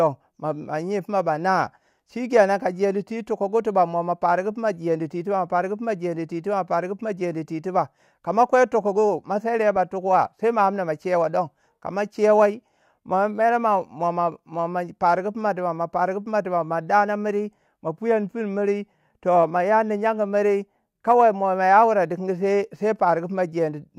don, ma- ma gyi fina banai. shikenan ka jendi twi tukugu tiba, mo ma fargu fima jendi twi tiba ma fargu pima gendi twi tiba ma fargu fima gyedi ti tiba. ka ma kwai tukugu, ma sarya ba tukwa sai ma amna ma shewe don. kama shewai mo mere mo ma fargu fimaa tiba ma fargu fima tiba ma dana miri ma puyan finu miri toh ma yarnu gyengu miri kawai mo ma ya wuri dikingi sai fargu funa gendi